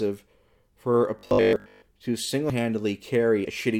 for a player to single-handedly carry a shitty